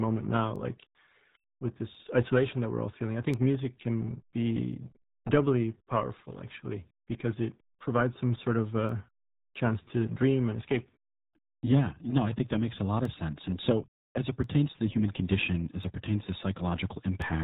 moment now, like with this isolation that we're all feeling, I think music can be doubly powerful actually because it provides some sort of a chance to dream and escape. Yeah, no, I think that makes a lot of sense. And so, as it pertains to the human condition, as it pertains to psychological impacts